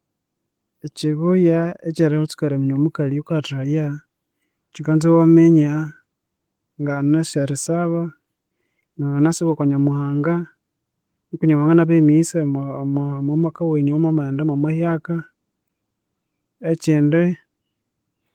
Ekyibuya ekyaritsuka eriminya omukalhi oyo wukayathahaya, kyikanza iwaminya nganasi erisaba, nganasaba okunyamuhanga, nuku nyamuhanga enabaha emighisa omomaka wenyu owamwamaghendamu amahyaka, ekyindi